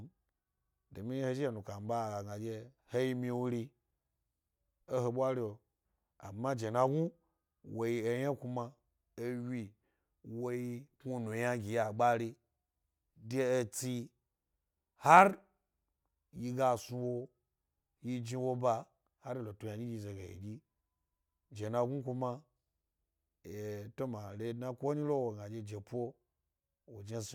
domi he he zhi he nu kamba a ga gna dye he yi miwnuri e he ɓwari’o ama jenagnu wo yi eyna kuma evyi, woyi knunu yna gi ya gbari de etsi har yiga snu wo, yi iniwo ba hari e lo to ynadyi ze ge. Jenagnu kuma dye toma redna konyi lo wo gna dye jepo ina